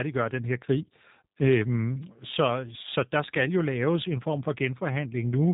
færdiggøre den her krig. Øhm, så, så der skal jo laves en form for genforhandling nu,